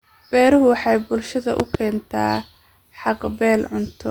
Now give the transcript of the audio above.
Beeruhu waxay bulshada u keentaa haqab-beel cunto.